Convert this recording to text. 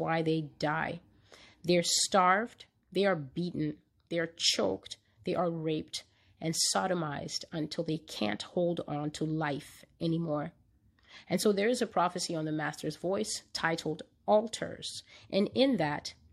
why they die. They're starved, they are beaten, they are choked, they are raped and sodomized until they can't hold on to life anymore. And so there is a prophecy on the Master's voice titled Altars. And in that,